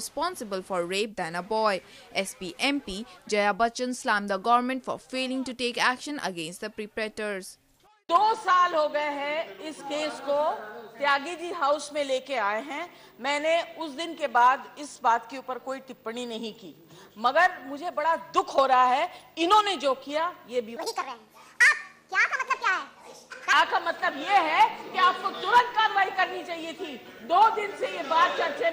responsible for rape than a boy. SP MP Jaya Bachchan slammed the government for failing to take action against the perpetrators. दो साल हो गए हैं इस case को Tyagi ji house में लेके आए हैं मैंने उस दिन के बाद इस बात के ऊपर कोई टिप्पणी नहीं की मगर मुझे बड़ा दुख हो रहा है इन्होंने जो किया ये भी वही कर रहे हैं आप क्या का मतलब क्या है क्या का मतलब ये है कि आपको तुरंत कार्रवाई करनी चाहिए थी दो दिन से ये बात चर्चे